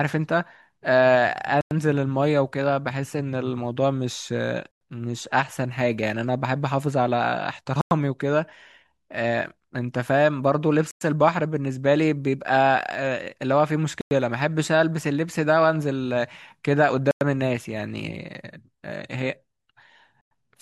عارف انت آه انزل المية وكده بحس ان الموضوع مش آه، مش احسن حاجة يعني انا بحب احافظ على احترامي وكده آه انت فاهم برضو لبس البحر بالنسبة لي بيبقى آه اللي هو فيه مشكلة ما بحبش البس اللبس ده وانزل آه، كده قدام الناس يعني آه آه، هي